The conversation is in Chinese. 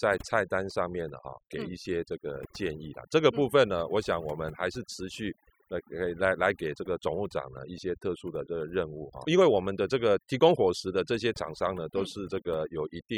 在菜单上面的哈，给一些这个建议啦。这个部分呢，我想我们还是持续。来给来来给这个总务长呢一些特殊的这个任务哈，因为我们的这个提供伙食的这些厂商呢都是这个有一定